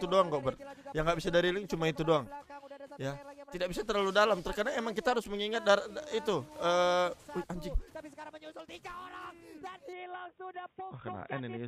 itu doang kok bar yang nggak bisa dari link cuma itu doang ya tidak bisa terlalu dalam terkena emang kita harus mengingat dar, itu itu eh, uh, anjing tapi sekarang menyusul tiga orang dan hilang sudah oh, kena N ini